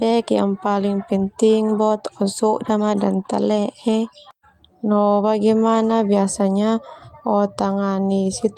Yang paling penting buat o soda ma no bagaimana biasanya o tangangi